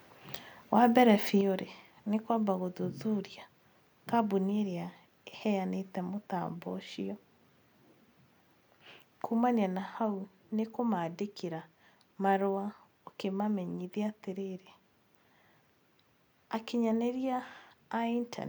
Wa mbere biũ rĩ nĩ kwamba gũthuthuria kambuni ĩrĩa ĩheanĩte mũtambo ũcio. Kumania na hau nĩ kũmaandĩkĩa marũa ũkĩmamenyithia atĩrĩrĩ, akinyanĩria a